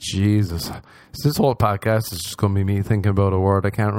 Jesus. This whole podcast is just going to be me thinking about a word I can't